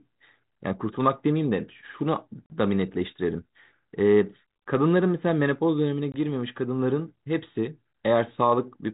yani kurtulmak demeyeyim de şunu da bir netleştirelim. Ee, kadınların mesela menopoz dönemine girmemiş kadınların hepsi eğer sağlık bir